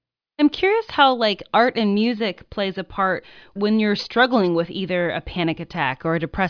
how like art and music plays a part when you're struggling with either a panic attack or a depressive